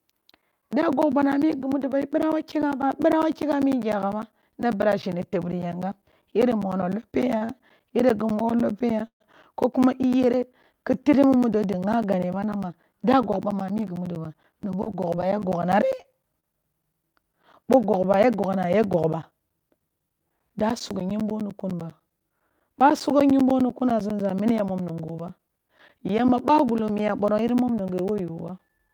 Da gọgh ban amii gi mudo ba i ɓira wo kigha ba a bira wo kigha amii giagha ba. Na bra zhune tabri yagami mọghọ lọppe ya, yere gi mọghọ lọppe ya, yere gi mọghọ lọppe ya ko kuma. I yere kitri di nga gane ba na ma da gọgh ɓamaa ammii-gi mudo ba na bo gọgh ba ya gọghnare bo gogh ba ya goghna ya gọgh ba da sugh ngumbo ni kun ba ba sugho ngunbo ni kun a zumza miniya mọm nunggo ba yamba bagulo miya ɓọrong yiri mọm nungge wo yo ba.